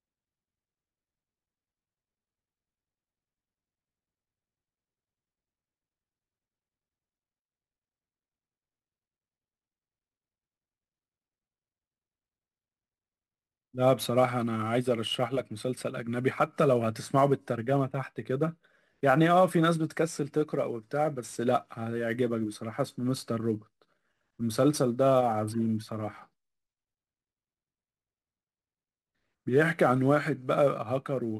لا بصراحة أنا عايز أرشح لك مسلسل أجنبي حتى لو هتسمعه بالترجمة تحت كده يعني آه في ناس بتكسل تقرأ وبتاع بس لأ هيعجبك بصراحة اسمه مستر روبوت المسلسل ده عظيم بصراحة بيحكي عن واحد بقى هاكر